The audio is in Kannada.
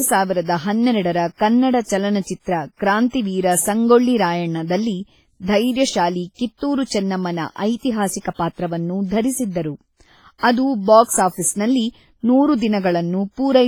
ಸಾವಿರದ ಹನ್ನೆರಡರ ಕನ್ನಡ ಚಲನಚಿತ್ರ ಕ್ರಾಂತಿವೀರ ಸಂಗೊಳ್ಳಿ ರಾಯಣ್ಣದಲ್ಲಿ ಧೈರ್ಯಶಾಲಿ ಕಿತ್ತೂರು ಚೆನ್ನಮ್ಮನ ಐತಿಹಾಸಿಕ ಪಾತ್ರವನ್ನು ಧರಿಸಿದ್ದರು, ಅದು ಬಾಕ್ಸ್‌ ಆಫೀಸ್‌ನಲ್ಲಿ ನೂರು ದಿನಗಳನ್ನು